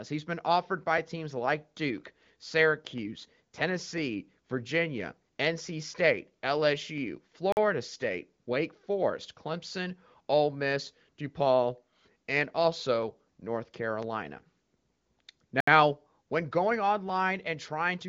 as he's been offered by teams like Duke, Syracuse, Tennessee, Virginia, NC State, LSU, Florida State, Wake Forest, Clemson, Ole Miss, DePaul, and also North Carolina. Now, when going online and trying to